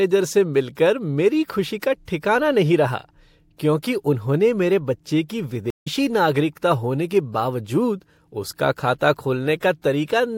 manager से मिल कर मेरी खुशी का ठिकाना नहीं रहा क्योंकि उन्होंने मेरे बच्चे की विदेशी नागरिकता होने के बावजूद उसका खाता खोलने का तरीका